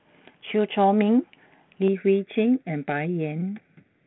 Chew Chor Meng Li Hui Cheng and Bai Yan